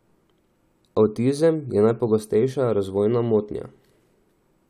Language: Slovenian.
Avtizem je najpogostejša razvojna motnja.